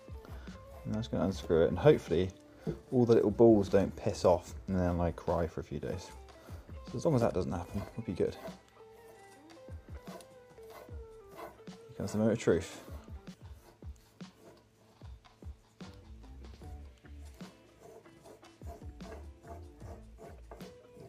And I'm just going to unscrew it and hopefully all the little balls don't piss off and then I cry for a few days. So as long as that doesn't happen, we'll be good. Here comes the moment of truth.